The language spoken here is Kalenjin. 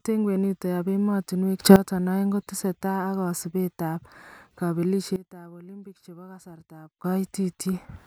en kwenutab emontunwek choton aeng kokotesaak kosuubkee ak kabelishetab olimpik chebo kasartaab kaitityet